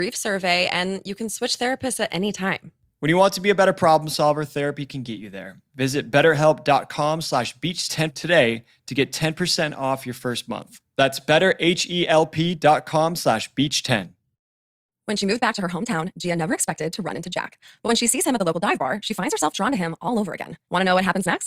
brief survey, and you can switch therapists at any time. When you want to be a better problem solver, therapy can get you there. Visit betterhelp.com slash beach10 today to get 10% off your first month. That's betterhelp.com slash beach10. When she moved back to her hometown, Gia never expected to run into Jack. But when she sees him at the local dive bar, she finds herself drawn to him all over again. Want to know what happens next?